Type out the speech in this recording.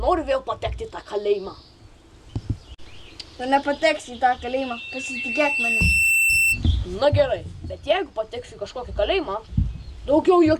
nenoriu vėl patekti į tą kalėjimą. Tu nepateksi į tą kalėjimą. Pasitikėk mane. Na gerai, bet jeigu pateksiu į kažkokį kalėjimą, daugiau